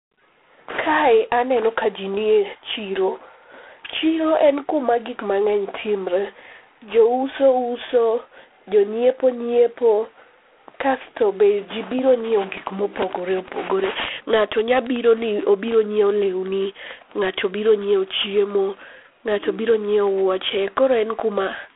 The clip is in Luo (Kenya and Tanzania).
Kae aneno ka ji nie chiro. chiro en kuma gik mang'eny timre. Jouso uso, jonyiepo nyiepo, kasto be ji biro nyiewo gik mopogore opogore. Ng'ato nya biro ni obiro nyiewo lewni, ng'ato biro nyiewo chiemo, ng'ato biro nyiewo wuoche. Koro en kuma